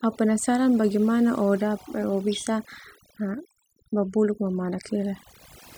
Au penasaran bagaimana oh da- oh bisa babuluk mamanak ia lah.